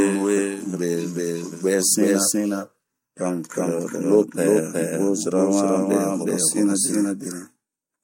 Luwe bee bwuɛ sina ,donke lopɛɛ n'we zerema be honu sinre, bini